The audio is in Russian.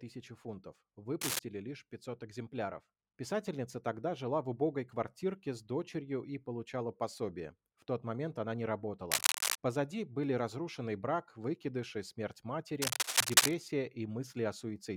фунтов. Выпустили лишь 500 экземпляров. Писательница тогда жила в убогой квартирке с дочерью и получала пособие. В тот момент она не работала. Позади были разрушенный брак, выкидыши, смерть матери, депрессия и мысли о суициде.